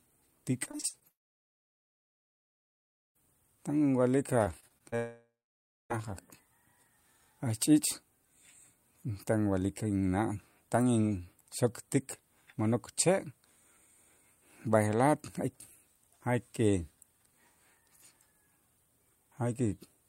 k'aax tan inwa'lik a' je'lo' unaj a ch'iich' tan wa'lik inna' tan inxoktik mo'nok che' b'aje'laj a que a que